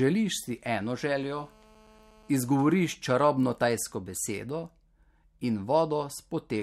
Zaželiš si eno željo, izgovoriš čarobno tajsko besedo in vodo s